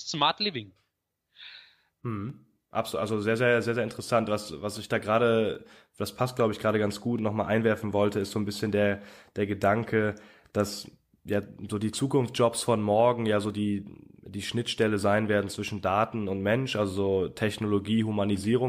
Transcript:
Smart Living. Hm. Absolut, also sehr, sehr, sehr, sehr interessant. Was, was ich da gerade, das passt, glaube ich, gerade ganz gut nochmal einwerfen wollte, ist so ein bisschen der, der Gedanke, dass ja so die Zukunftsjobs von morgen ja so die, die Schnittstelle sein werden zwischen Daten und Mensch, also so Technologie, Humanisierung